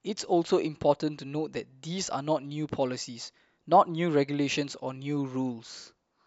it's also important to note that these are not new policies not new regulations or new rules